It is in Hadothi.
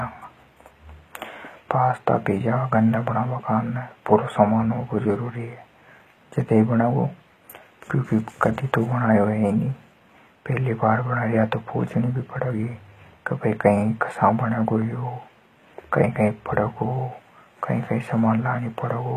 पास्ता पिज्जा बणाबा काने सारा सामान होबो जरुरी है। कदी बणायो तो